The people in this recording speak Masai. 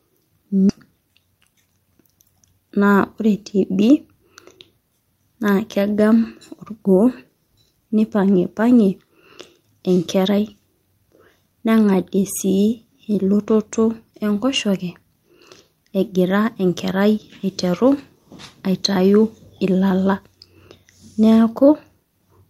naa ore tb naa kegam olgoo. nipangipangie enkerai. negadie sii elototo. enkoshoke egira enkerai aiteru aitayu ilala. neekuniwa